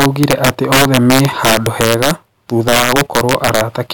Niaraûgĩre atĩ oothe mĩĩ handũ hega , thutha wa gũkũruo arata